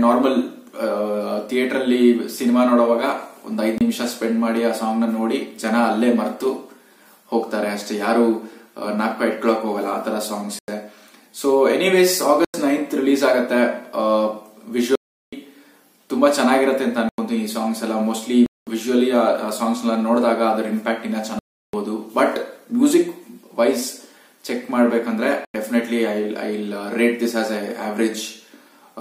normal theatre ಅಲ್ಲಿ cinema ನೋಡೋವಾಗ ಒಂದ್ ಐದು ನಿಮಿಷ ಸ್ಪೆಂಡ್ ಮಾಡಿ ಆ ಸಾಂಗ್ ನ ನೋಡಿ ಜನ ಅಲ್ಲೇ ಮರೆತು ಹೋಗ್ತಾರೆ ಅಷ್ಟೇ ಯಾರು ನಾಲ್ಕ ಇಟ್ಕೊಳಕ್ ಹೋಗಲ್ಲ ಆ ತರ ಸಾಂಗ್ಸ್ ಇದೆ so anyways August ninth release ಆಗುತ್ತೆ ವಿಶುವಲಿ ತುಂಬಾ ಚೆನ್ನಾಗಿರುತ್ತೆ ಅಂತ ಅನ್ಕೊಂತೀನಿ ಈ ಸಾಂಗ್ಸ್ ಎಲ್ಲ ಮೋಸ್ಟ್ಲಿ ವಿಜುವಲಿ ಆ ಸಾಂಗ್ಸ್ ಎಲ್ಲ ನೋಡಿದಾಗ ಅದರ ಇಂಪ್ಯಾಕ್ಟ್ ಇನ್ನ ಚೆನ್ನಾಗಿರ್ಬೋದು ಬಟ್ ಮ್ಯೂಸಿಕ್ ವೈಸ್ ಚೆಕ್ ಮಾಡ್ಬೇಕಂದ್ರೆ definitely I I rate this as a average